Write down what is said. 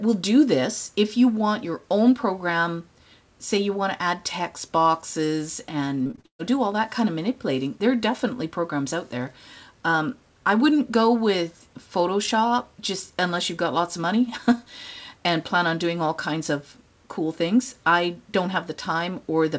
will do this if you want your own program say you want to add text boxes and you know do all that kind of manipulating there are definitely programs out there um, I wouldn't go with Photoshop just unless you've got lots of money and plan on doing all kinds of cool things. I don't have the time or the